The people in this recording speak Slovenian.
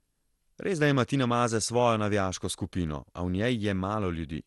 Resda ima Tina Maze svojo navijaško skupino, a v njej je malo ljudi.